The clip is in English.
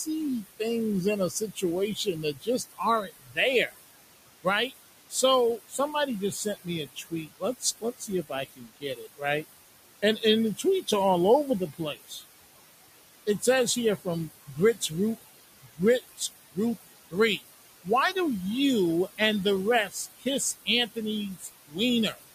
see things in a situation that just aren't there, right? So somebody just sent me a tweet. Let's let's see if I can get it right and and the tweets are all over the place. It says here from Grits Root Grits Ruth three. Why do you and the rest kiss Anthony's wiener?